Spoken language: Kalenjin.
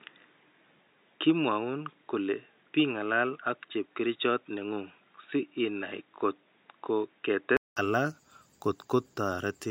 Ki mwaun kole pi ng'alal ak chepkerchot ne ng'ung' si inai kot ko ketes alak kot ko toretin.